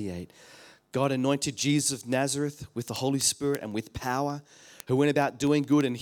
38. God anointed Jesus of Nazareth with the Holy Spirit and with power, who went about doing good and